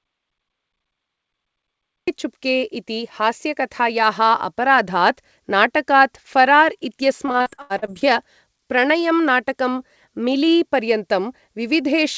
चुप्के इति हास्यकथायाः, अपराधात् नाटकात् फरार् इत्यस्मात् आरभ्य प्रणयं नाटकं मिली पर्यन्तं विविधेषु